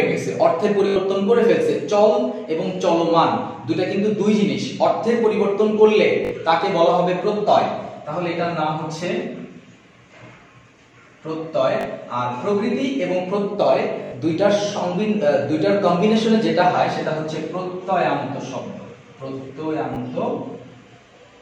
গেছে অর্থের পরিবর্তন করে ফেলছে চল এবং চলমান দুটা কিন্তু দুই জিনিস অর্থের পরিবর্তন করলে তাকে বলা হবে প্রত্যয় তাহলে এটার নাম হচ্ছে প্রত্যয় আর প্রকৃতি এবং প্রত্যয় দুইটার সংবিন দুইটার কম্বিনেশনে যেটা হয় সেটা হচ্ছে প্রত্যয়ান্ত শব্দ প্রত্যয়ান্ত